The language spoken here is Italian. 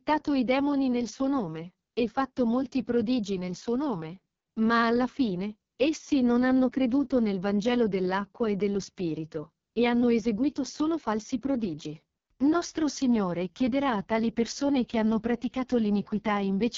gettato i demoni nel suo nome, e fatto molti prodigi nel suo nome. Ma alla fine, essi non hanno creduto nel Vangelo dell'acqua e dello Spirito, e hanno eseguito solo falsi prodigi. Nostro Signore chiederà a tali persone che hanno praticato l'iniquità invece